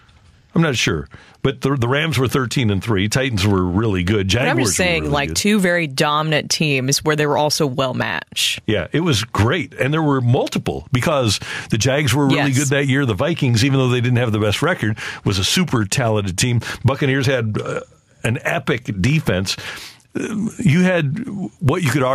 I'm not sure. But the, the Rams were 13 and 3. Titans were really good. Jaguars but I'm just saying, really like, good. two very dominant teams where they were also well matched. Yeah, it was great. And there were multiple because the Jags were really yes. good that year. The Vikings, even though they didn't have the best record, was a super talented team. Buccaneers had uh, an epic defense. You had what you could